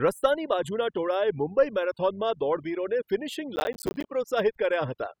રસ્તાની બાજુના ટોળાએ મુંબઈ મેરેથોનમાં દોડવીરોને ફિનિશિંગ લાઇન સુધી પ્રોત્સાહિત કર્યાં હતાં.